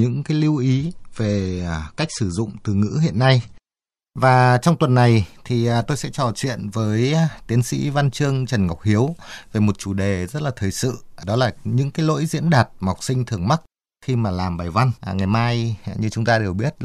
những cái lưu ý về à, cách sử dụng từ ngữ hiện nay và trong tuần này thì à, tôi sẽ trò chuyện với tiến sĩ Văn Trương Trần Ngọc Hiếu về một chủ đề rất là thời sự, đó là những cái lỗi diễn đạt mà học sinh thường mắc khi mà làm bài văn. À, ngày mai như chúng ta đều biết